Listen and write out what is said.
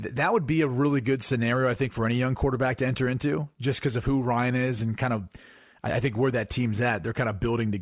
th- that would be a really good scenario, I think, for any young quarterback to enter into, just because of who Ryan is and kind of, I-, I think where that team's at. They're kind of building